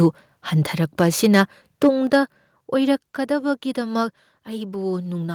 ꯍꯟꯊꯔꯛꯄ ꯑꯁꯤꯅ ꯇꯨꯡꯗ ꯑꯣꯏꯔꯛꯀꯗꯕꯒꯤꯗꯃꯛ ꯑꯩꯕꯨ ꯅꯨꯡꯅꯥꯡꯕ